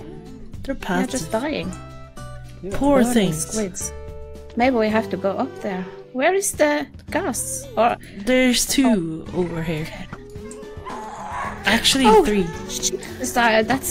They're, they're just dying. Yeah. Poor Burning things. Squids. Maybe we have to go up there. Where is the ghast? Or there's two oh. over here. Actually, oh, three. Sorry, that